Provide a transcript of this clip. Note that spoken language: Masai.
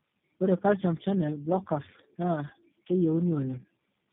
ore calcium channel blockers naa keyioni oleng